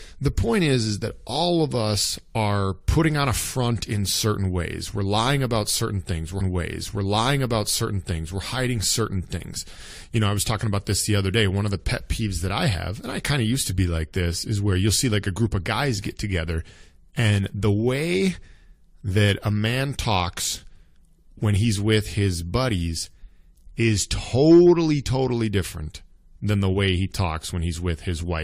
the point is is that all of us are putting on a front in certain ways we're lying about certain things we're hiding certain things you know i was talking about this the other day one of the pet peeves that i have and i kind of used to be like this is where you'll see like a group of guys get together and the way that a man talks when he's with his buddies is totally totally different than the way he talks when he's with his wife,